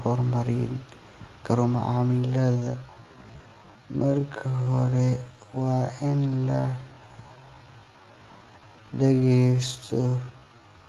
horumarin karo macaamilada. Marka hore, waa in la dhageysto